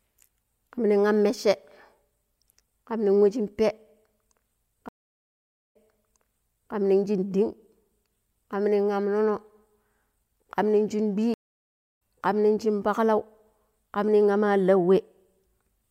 ﻿kamnin am meche kamnin wa shin pe kamnin shin dinn kam nin am nono kam nin shin ɗui kam nin shin paklau kamnin ama alau wa